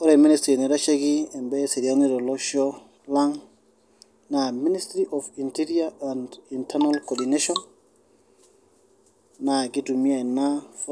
Ore ministry naitasheki imbaa eseriani tolosho lang', naa ministry of interior and internal coordination naa kitumia ina